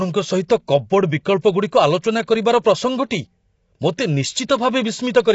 ଆପଣଙ୍କ ସହିତ କପବୋର୍ଡ଼ ବିକଳ୍ପଗୁଡ଼ିକ ଆଲୋଚନା କରିବାର ପ୍ରସଙ୍ଗଟି ମୋତେ ନିଶ୍ଚିତ ଭାବେ ବିସ୍ମିତ